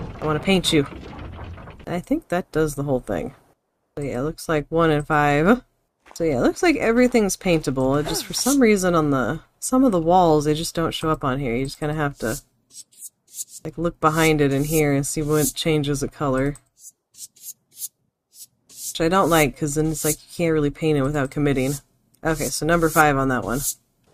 I want to paint you. I think that does the whole thing. So yeah, it looks like one and five. So yeah, it looks like everything's paintable. It just for some reason on the some of the walls they just don't show up on here. You just kind of have to like look behind it in here and see what changes the color. Which I don't like, because then it's like you can't really paint it without committing. Okay, so number five on that one.